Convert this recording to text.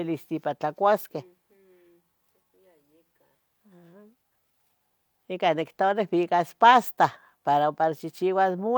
pa tlacuasqueh, uhm, ya yecah, aha, ica nictoua nicbicas pasta para ompa nichichiuas